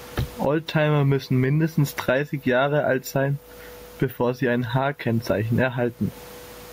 Oldtimer müssen mindestens dreißig Jahre alt sein, bevor sie ein H-Kennzeichen erhalten.